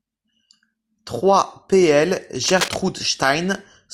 trois pL GERTRUDE STEIN,